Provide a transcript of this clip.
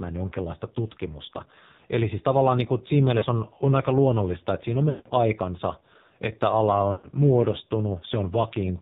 jonkinlaista tutkimusta. Eli siis tavallaan niin kuin siinä mielessä on, on aika luonnollista, että siinä on aikansa, että ala on muodostunut, se on vakiintunut